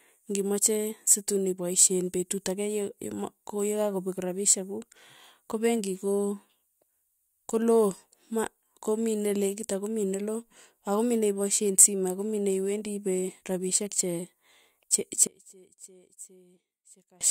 ng'imache si tuun ipaishen petut ake ye yema koyakakopek rapishek kuk. ko penki ko kolo. ma komi nelekit ako mii ne loo, ako mi nepaishen sime ako mii neiwendi iipe rapishek che che- che- che- che kash.